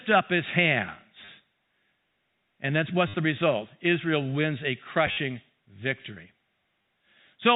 up his hand. And that's what's the result? Israel wins a crushing victory. So